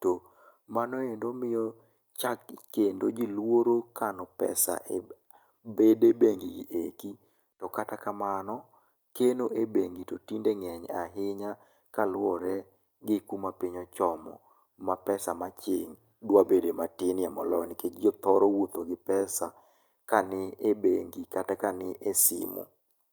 Mano endo miyo chako kendo ji luoro kano pesa e bede bengi gi eki. To kata kamano, keno e bengi to tinde ng'eny ahinya kaluwore gi kuma piny ochomo ma pesa ma aching' dwa bede matinie moloyo nikech ji thoro wuotho gi pesa ka nie bengi kata kanie simu.